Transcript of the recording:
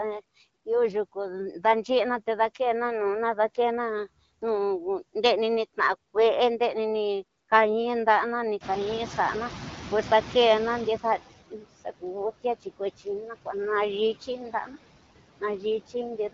iyo yuku dayuyisno te dakena nuvunu, dakena ndeni in tinuza kwe, ndemeni kani ndaxa, ini kani xana pues dakena ndida xaku tiayi kuyini na kua nge tiyiyi ndexa mana tiyiyi ndida